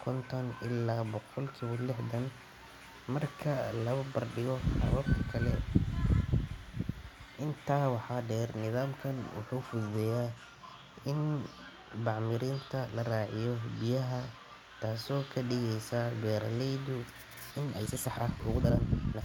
konton ilaa boqolkiiba lixdan marka la barbardhigo hababka kale. Intaa waxaa dheer, nidaamkan wuxuu fududeeyaa in bacriminta la raaciyo biyaha, taasoo ka dhigaysa beeralaydu in ay si sax ah ugu daraan